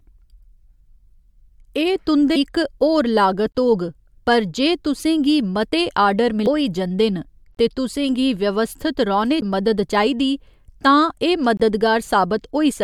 एह्‌‌ तुं'दे इक होर लागत होग पर जे तुसें गी मते आर्डर होई जंदे न ते तुसें गी व्यवस्थत रौह्‌‌‌ने मदद चाहिदी, तां एह्‌‌ मददगार साबत होई